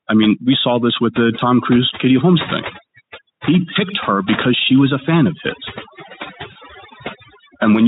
I mean, we saw this with the Tom Cruise Katie Holmes thing. He picked her because she was a fan of his. And when